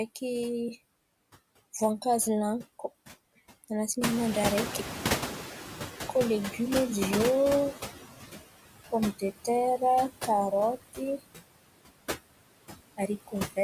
ndraiky voankazo laniko anatiny herinandra araiky. Kôa legioma edy izy iô: poma detera, karôty, harikô